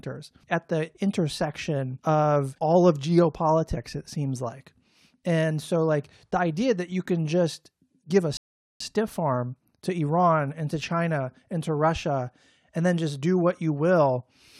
centers at the intersection of all of geopolitics, it seems like. And so, like, the idea that you can just give a stiff arm to Iran and to China and to Russia and then just do what you will